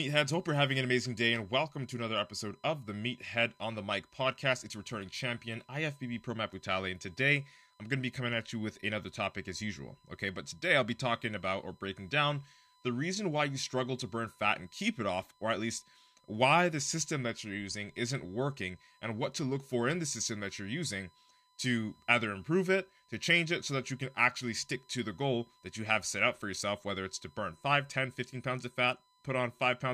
meatheads? Hope you're having an amazing day, and welcome to another episode of the Meathead on the Mic podcast. It's returning champion IFBB Pro Matt Butale, and today I'm going to be coming at you with another topic as usual. Okay, but today I'll be talking about or breaking down the reason why you struggle to burn fat and keep it off, or at least why the system that you're using isn't working, and what to look for in the system that you're using to either improve it, to change it so that you can actually stick to the goal that you have set out for yourself, whether it's to burn 5, 10, 15 pounds of fat put on five pounds